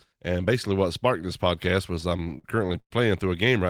And basically, what sparked this podcast was I'm currently playing through a game right